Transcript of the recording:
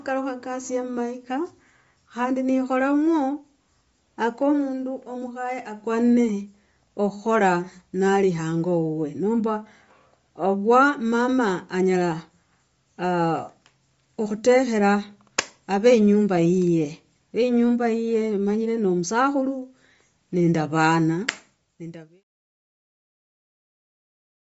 Ndakhakalukha mukasi ya mumayika khandi nekhola mwo ako mundu omukhaye omukhaye akwane okhukhola nali hango wuwe nomba vwa mama anyela khutekhraa va inyumba yiye, ve ingumba yigie manyile ne omusakhulu, nende vana, nende vechukhulu. Ma